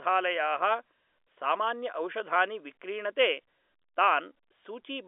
औषधालयाः सामान्यऔषधानि विक्रीणते तान् सूचीबद्धं